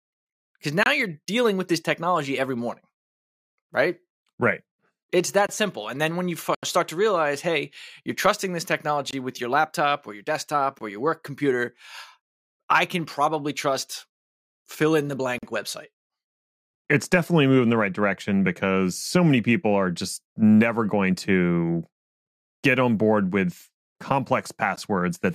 Because now you're dealing with this technology every morning, right? Right. It's that simple. And then when you f- start to realize, hey, you're trusting this technology with your laptop or your desktop or your work computer, I can probably trust fill in the blank website. It's definitely moving the right direction because so many people are just never going to get on board with complex passwords that